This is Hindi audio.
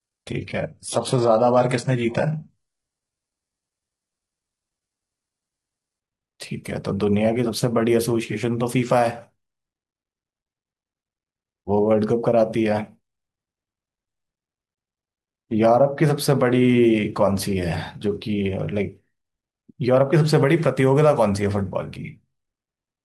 ठीक है सबसे ज्यादा बार किसने जीता है ठीक है तो दुनिया की सबसे बड़ी एसोसिएशन तो फीफा है वो वर्ल्ड कप कराती है यूरोप की सबसे बड़ी कौन सी है जो कि लाइक यूरोप की सबसे बड़ी प्रतियोगिता कौन सी है फुटबॉल की